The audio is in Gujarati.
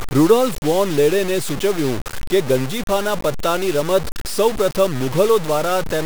રુડોલ્ફ વોન લેડેને સૂચવ્યું કે ગંજીફાનાં પત્તાની રમત સૌપ્રથમ મુઘલો દ્વારા